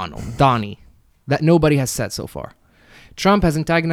Donnie. That nobody has said so far. Trump has antagonized